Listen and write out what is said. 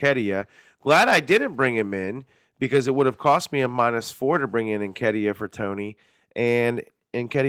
Nketiah. Glad I didn't bring him in because it would have cost me a minus four to bring in Nketiah for Toney, and Nketiah